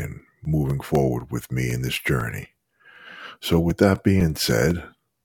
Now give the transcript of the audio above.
and moving forward with me in this journey. So, with that being said,